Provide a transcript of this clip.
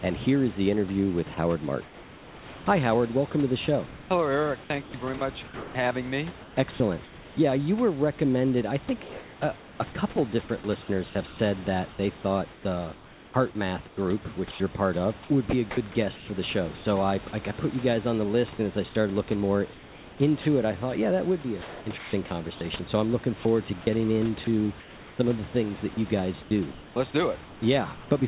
And here is the interview with Howard Martin. Hi, Howard. Welcome to the show. Hello, Eric. Thank you very much for having me. Excellent. Yeah, you were recommended. I think a, a couple different listeners have said that they thought the HeartMath group, which you're part of, would be a good guest for the show. So I, I put you guys on the list, and as I started looking more into it, I thought, yeah, that would be an interesting conversation. So I'm looking forward to getting into some of the things that you guys do. Let's do it. Yeah. But